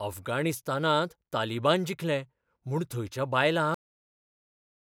अफगाणिस्तानांत तालिबान जिखले म्हूण थंयच्या बायलांक